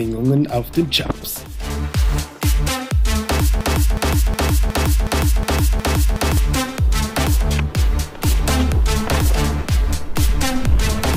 Bedingungen auf den Jumps.